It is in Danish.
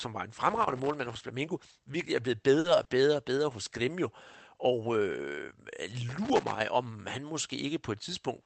som var en fremragende målmand hos Flamengo, virkelig er blevet bedre og bedre og bedre hos Gremio, og øh, lurer mig, om han måske ikke på et tidspunkt,